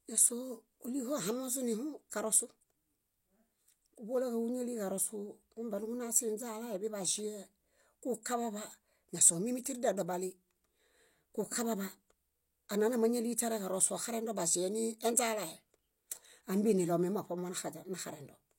Ñásoo óliho ohamezuni karosu. Kúḃolaġaġuñali karosu nuġumbenuġuna siinźalae, biḃaĵie, kuġukaḃaḃa, ñásoo mimitiri dedobalo, kuġukaḃaḃa, anana máñali tiareġarosu oxarendo baĵie ni enźalae, ámbieniɭo mimoṗomo naxaź- naxarendo.